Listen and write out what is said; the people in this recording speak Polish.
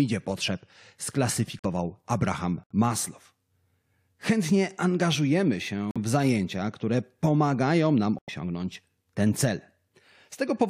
potrzeb sklasyfikował Abraham Maslow. Chętnie angażujemy się w zajęcia, które pomagają nam osiągnąć ten cel. Z tego